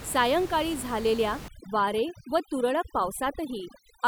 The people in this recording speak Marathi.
सायंकाळी झालेल्या वारे व तुरळक पावसातही